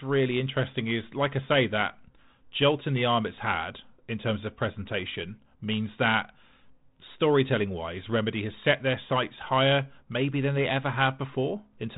really interesting is, like I say, that jolt in the arm it's had in terms of presentation means that storytelling wise, Remedy has set their sights higher maybe than they ever have before in